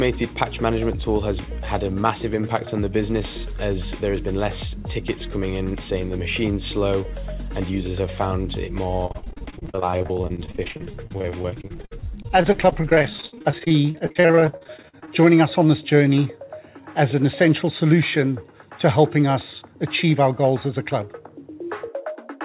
automated patch management tool has had a massive impact on the business as there has been less tickets coming in saying the machine's slow and users have found it more reliable and efficient way of working. As the club progress, I see Atera joining us on this journey as an essential solution to helping us achieve our goals as a club.